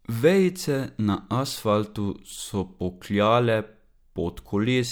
Vejice na asfaltu so pokljale pod kolesi.